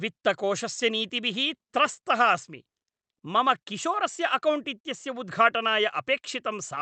वित्तकोषस्य नीतिभिः त्रस्तः अस्मि। मम किशोरस्य अकौण्ट् इत्यस्य उद्घाटनाय अपेक्षितं